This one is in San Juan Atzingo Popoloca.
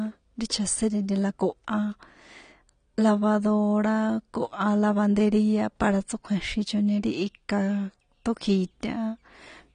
ri chjaséni ntihi la koha lavadora koha lavanderia para tsókjue̱xichoni ti ika tókjiṭa̱ a